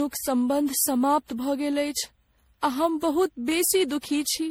सम्बन्ध समाप्त भऽ गेल अछि आ हम बहुत बेसी दुखी छी।